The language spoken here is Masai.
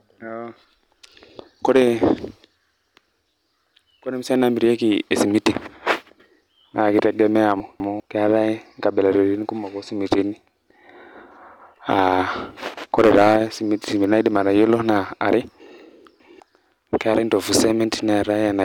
Kore, kore impisai namirieki esimiti naa ki tegemea amu keetae inkabilaritin kumok osimitini, ah kore taa esimiti naidim atayiolo naa are, keetae ndofu cement, neetae